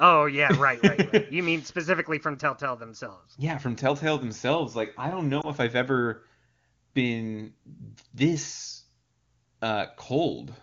Oh yeah, right, right, right. you mean specifically from Telltale themselves? Yeah, from Telltale themselves. Like I don't know if I've ever been this uh, cold